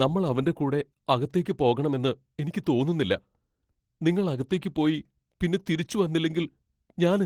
നമ്മൾ അവന്റെകൂടെ അകത്തേക്ക് പോകണമെന്ന് എനിക്ക് തോന്നുന്നില്ല. നിങ്ങൾ അകത്തേക്ക് പോയി പിന്നെ തിരിച്ച് വന്നില്ലെങ്കിൽ ഞാൻ